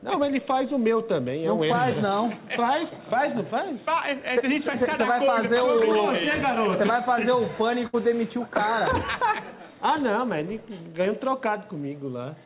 Não, mas ele faz o meu também. É não é um faz, não. Faz, faz, não faz? É, é, a gente faz Você cada vai fazer o. Você, garoto. Você vai fazer o Pânico demitir o cara. Ah, não, mas ele ganhou um trocado comigo lá.